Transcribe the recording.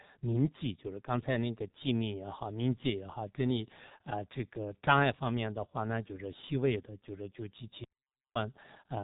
铭记就是刚才那个记名也好，铭记也好，这里啊，这个障碍方面的话呢，就是细微的，就是就及其断，呃